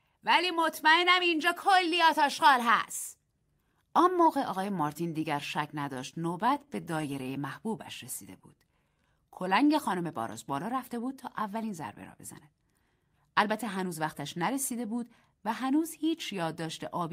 ولی مطمئنم اینجا کلی آتاشخال هست آن موقع آقای مارتین دیگر شک نداشت نوبت به دایره محبوبش رسیده بود کلنگ خانم باروس بالا رفته بود تا اولین ضربه را بزند البته هنوز وقتش نرسیده بود و هنوز هیچ یادداشت آبی